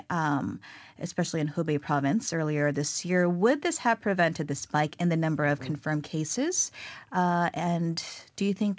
um, especially in Hubei province earlier this year. Would this have prevented the spike in the number of confirmed cases? Uh, and do you think